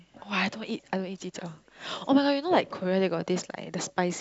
!wah! I don't eat I don't eat ji-jiao [oh]-my-god you know like Korea they got this like the spicy